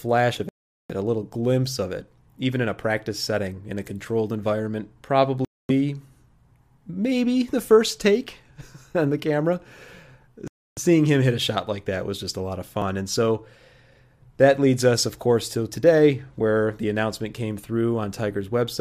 flash of it, a little glimpse of it, even in a practice setting, in a controlled environment, probably maybe the first take on the camera. Seeing him hit a shot like that was just a lot of fun. And so that leads us, of course, to today, where the announcement came through on Tiger's website